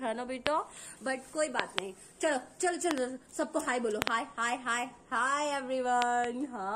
है ना बेटा बट कोई बात नहीं चलो चलो चलो, चलो सबको हाई बोलो hi hi hi hi every one